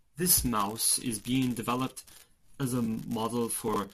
This mouse is being developed as a model for